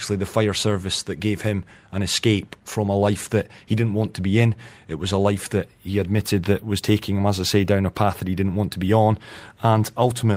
actually the fire service that gave him an escape from a life that he didn't want to be in. It was a life that he admitted that was taking him, as I say, down a path that he didn't want to be on. And ultimately,